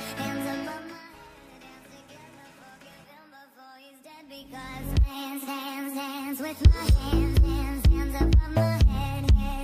Because hands, hands, hands with my hands, hands, hands above my head.